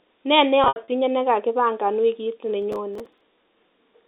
Ne neatinye nekakipangan wikit nenyone?